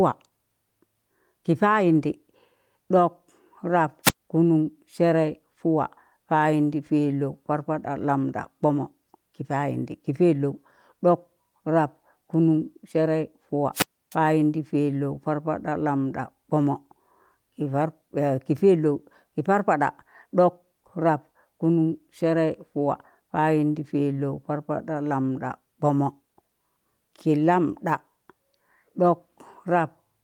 pụwa, ɗọk rab, kụnụn, sẹrẹị pụwọ payịndị, pẹlọụ, parpaɗa, lambɗa, kpọmọ, yaag kị pụwa, kị payịndị, ɗọk, rab, kụnụn, sẹrẹị, pụwa, payịndị, pẹlọụ parpaɗa, lambɗa, kpọmọ, kị payịndị kị pẹlọụ, dọk rab, kụnụn, sẹrẹị, pụwa, payịndị, pẹlọụ, parpada, lambda, kpọmọ, kị parp kị pẹlọụ kị parpada, dọk rab, kụnụn sẹrẹị pụwa, payịndị, pẹlọụ, parpada lambda kpọmọ, kị lambɗa ɗọk, rab,